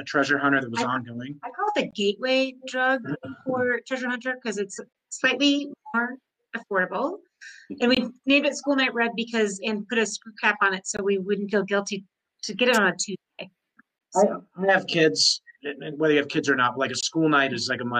a treasure hunter that was I, ongoing. I call it the gateway drug mm-hmm. for treasure hunter because it's slightly more affordable, and we named it School Night Red because and put a screw cap on it so we wouldn't feel guilty to get it on a Tuesday. So. I have kids, whether you have kids or not. Like a school night is like a